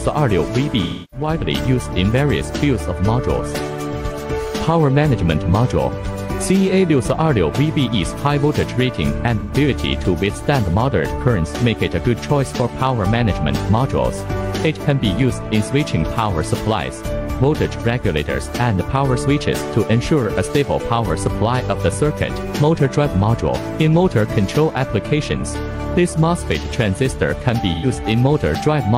四二六 VB widely used in various fields of modules. Power Management Module CEA 6426 VBE's high voltage rating and ability to withstand moderate currents make it a good choice for power management modules. It can be used in switching power supplies, voltage regulators and power switches to ensure a stable power supply of the circuit, motor drive module. In motor control applications, this MOSFET transistor can be used in motor drive